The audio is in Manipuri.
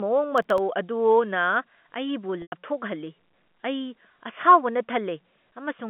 ꯃꯑꯣꯡ ꯃꯇꯧ ꯑꯗꯨꯅ ꯑꯩꯕꯨ ꯂꯥꯞꯊꯣꯛꯍꯜꯂꯤ ꯫ ꯑꯩ ꯑꯁꯥꯎꯕꯅ ꯊꯜꯂꯦ ꯑꯃꯁꯨꯡ